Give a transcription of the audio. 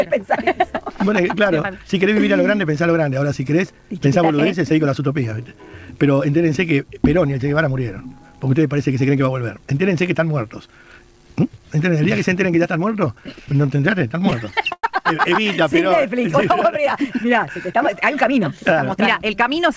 eso, Bueno, eh, claro, si querés vivir a lo grande, pensá a lo grande. Ahora, si querés, pensá boludeces, seguí con las utopías. Pero entérense que Perón y el Che Guevara murieron, porque ustedes parece que se creen que va a volver. Entérense que están muertos. ¿Mm? Entérense, el día que se enteren que ya están muertos, no entenderán están muertos. Evita, pero. Sí, Netflix, hay un camino. Mira, el camino es